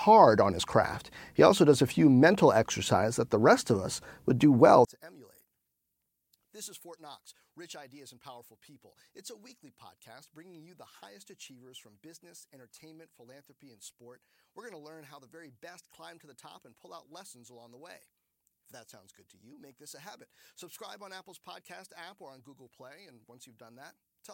hard on his craft. He also does a few mental exercises that the rest of us would do well to emulate. This is Fortt Knox, Rich Ideas and Powerful People. It's a weekly podcast bringing you the highest achievers from business, entertainment, philanthropy, and sport. We're going to learn how the very best climb to the top and pull out lessons along the way. If that sounds good to you, make this a habit. Subscribe on Apple's podcast app or on Google Play, and once you've done that, tell